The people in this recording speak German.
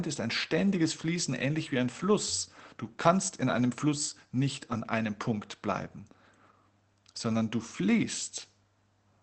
ist ein ständiges Fließen, ähnlich wie ein Fluss. Du kannst in einem Fluss nicht an einem Punkt bleiben, sondern du fließt.